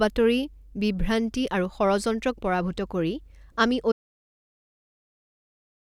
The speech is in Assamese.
বাতৰি, বিভ্ৰান্তি আৰু ষড়যন্ত্ৰক পৰাভূত কৰি আমি